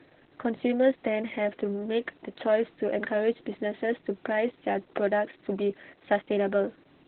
consumers then have to make the choice to encourage businesses to price their products to be sustainable